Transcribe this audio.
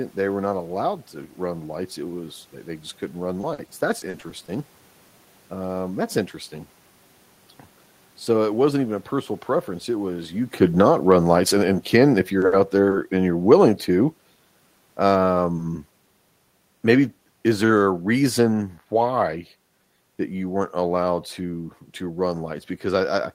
they were not allowed to run lights. It was they, they just couldn't run lights. That's interesting. Um, that's interesting. So it wasn't even a personal preference. It was you could not run lights. And, and Ken, if you're out there and you're willing to, um, maybe is there a reason why that you weren't allowed to to run lights? Because I, I